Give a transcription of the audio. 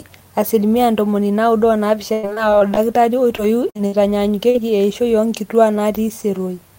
asilimia ntomoni naaudo oopishana naa oldakitari oitoiwuo eneitanyanyuki oeishoi oonkituaak naatii iseroi